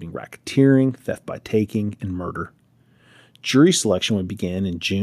racketeering, theft by taking, and murder. Jury selection would begin in June